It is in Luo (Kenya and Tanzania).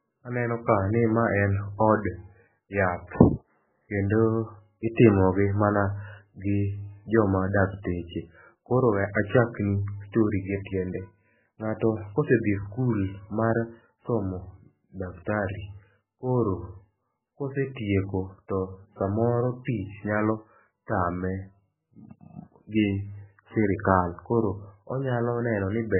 Aneno ka ni ma en od yath. Kendo itimo gi mana gi joma dakteche. Kor we achakni stori gi etiende. Ng'ato kose dhi e skul mar somo daktari. Koro kosetieko to samoro tich nyalo tame gi sirikal koro onyalo neno ni